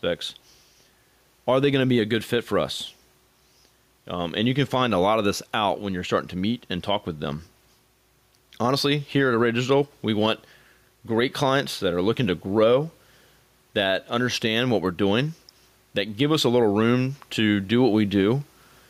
Are they going to be a good fit for us? Um, and you can find a lot of this out when you're starting to meet and talk with them. Honestly, here at Array Digital, we want great clients that are looking to grow that understand what we're doing, that give us a little room to do what we do,